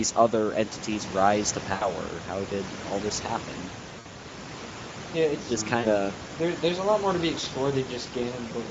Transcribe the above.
these other entities rise to power? How did all this happen? Yeah, it's just kind of there. There's a lot more to be explored than just Ganondorf.